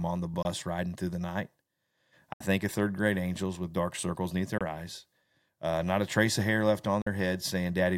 on the bus riding through the night, think of third grade angels with dark circles neath their eyes, uh, not a trace of hair left on their heads, saying, Daddy,